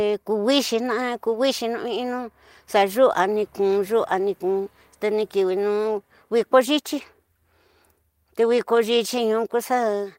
ku wixina, ku wixinu in inu xa yu'a ni kun yu'a, te ni kiwinu wiko yityi te wiko yityi ñxu ku xa